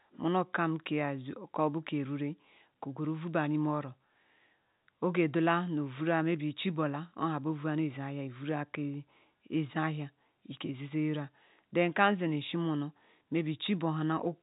chi boru azi vura keze ahia ike ze ze re ayi then ayan zinu ishi nwnu mbu chibomare